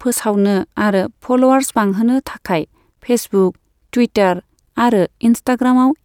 फोसावनो आरो फल'वार्स बांहोनो थाखाय फेसबुक, टुईटार आरो इनस्टाग्रामाव